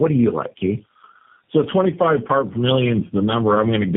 What do you like, Keith? So 25 part per million is the number I'm going to go